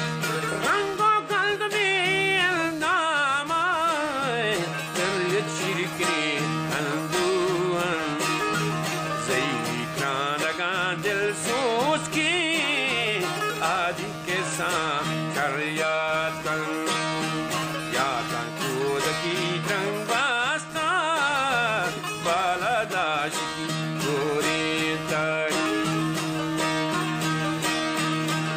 दिल सोच की आज के साथ कर यार